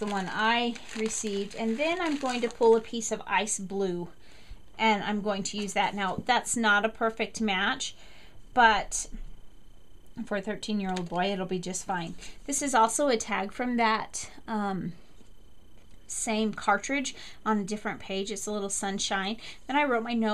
the one I received, and then I'm going to pull a piece of ice blue, and I'm going to use that. Now, that's not a perfect match, but for a 13-year-old boy, it'll be just fine. This is also a tag from that... Um, same cartridge on a different page. It's a little sunshine. Then I wrote my note